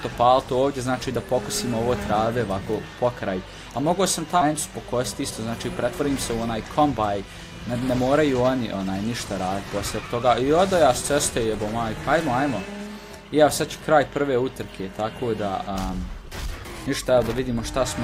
op auto ovdje, znači da pokusim ovo trave ovako pokraj. A mogao sam tamo šencu pokositi isto, znači pretvorim se u onaj kombaj. Ne, moraju oni onaj ništa raditi poslije toga. I odo ja s ceste jebom, ajmo, ajmo. ajmo. I evo sad će kraj prve utrke, tako da... Ništa, da vidimo šta smo